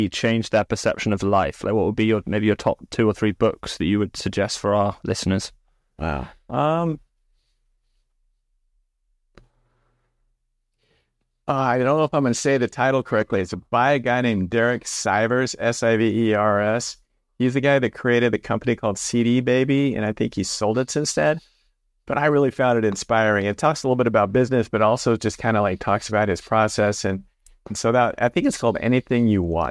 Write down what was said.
change their perception of life? Like, what would be your maybe your top two or three books that you would suggest for our listeners? Wow. Um, Uh, I don't know if I'm going to say the title correctly. It's by a guy named Derek Sivers, S I V E R S. He's the guy that created a company called CD Baby, and I think he sold it instead. But I really found it inspiring. It talks a little bit about business, but also just kind of like talks about his process. And, and so that I think it's called Anything You Want.